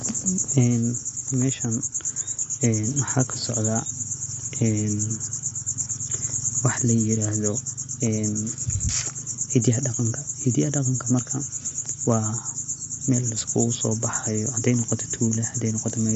En meshan wxa kasocda en, wax layirado hidiya daqanka, hidiaya daqanka marka markawaa Mel liskuso baxayo haday noqota tula, haday noqota